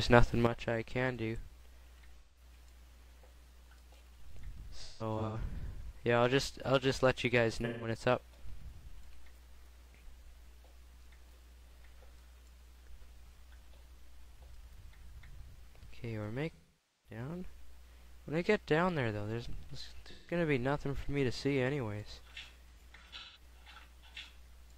there's nothing much I can do. So uh, yeah, I'll just I'll just let you guys know it's up. Okay, we're making down. When I get down there though, there's gonna be nothing for me to see anyways.